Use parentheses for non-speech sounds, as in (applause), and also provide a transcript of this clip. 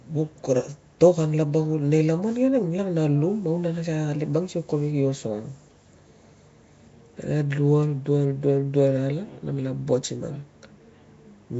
(hesitation) vuk to kan la bangun nei laman ke nang, nginlak na lum au na saka kalip vang sio kovek i oso ang. Na dual, dual, dual alak nan la buat si mang,